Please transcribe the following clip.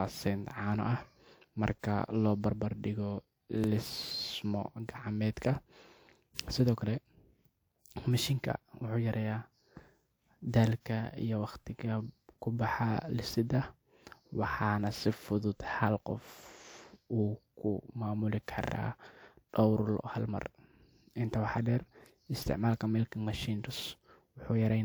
percent caano ah marka loo barbar dhigo liso-gacmeedka. Sidoo kale, mashiinka wuxuu yareeyaa daalka iyo waqtiga ku baxa lisidda, waxaana si fudud hal qof uu ku maamuli karaa dhowr lo’ ah hal mar. Intaa waxaa dheer, isticmaalka milking machines wuxuu